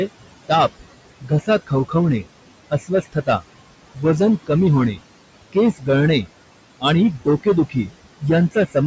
ताप, घसा खवखवणे, अस्वस्थता, वजन कमी होणे, केस गळणे आणि डोकेदुखी यांचा